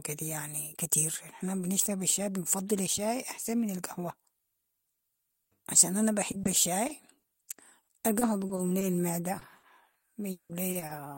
كدي يعني كتير، نحن بنشرب الشاي، بنفضل الشاي احسن من القهوة، عشان انا بحب الشاي، القهوة بقوم لي المعدة، بجيب لي